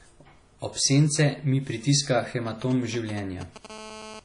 Ob sence mi pritiska hematom življenja.